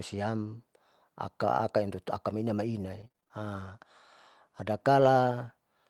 pamerilamusiaham akaka intutuaka loinian maina, adakala